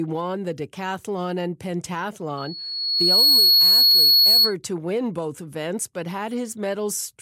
won the decathlon and pentathlon, the only athlete ever to win both events, but had his medals